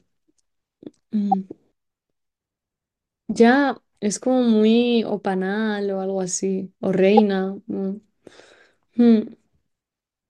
Mm. Ya es como muy o panal o algo así. O reina. mm. Mm.